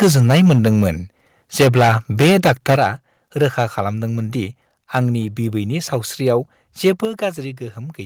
गोजोननाय मोनदोंमोन जेब्ला बे डाक्टारा रोखा खालामदोंमोन दि आंनि बिबैनि सावस्रियाव जेबो गाज्रि गोहोम